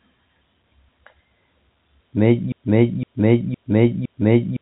mejung'uni enkiyioget.